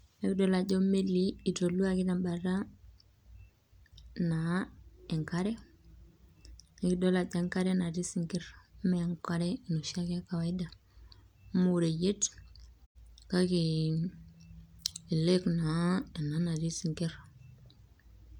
idol ajo imelii eitoluaki tembata enkare naa idol ajo enkare natii isikir mee enoshi ake ekawaida. mee oreyiet kake elake naa ena natii isinkir